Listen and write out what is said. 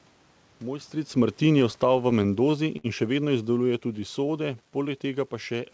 Moj stric Martin je ostal v Mendozi in še vedno izdeluje tudi sode, poleg tega pa še